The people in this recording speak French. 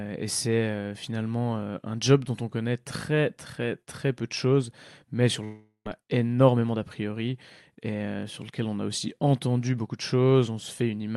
et c'est euh, finalement euh, un job dont on connaît très très très peu de choses, mais sur a énormément d'a priori et sur lequel on a aussi entendu beaucoup de choses. On se fait une